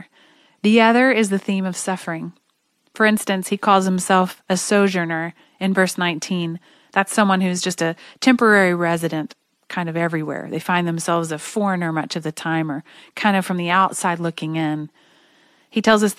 The other is the theme of suffering. For instance, he calls himself a sojourner in verse 19. That's someone who's just a temporary resident kind of everywhere. They find themselves a foreigner much of the time or kind of from the outside looking in. He tells us